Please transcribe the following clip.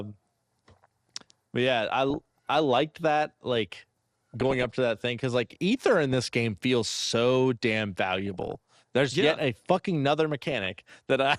but yeah, I I liked that like going up to that thing because like ether in this game feels so damn valuable. There's yeah. yet a fucking another mechanic that I